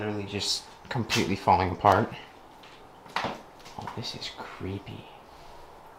just completely falling apart. Oh, this is creepy.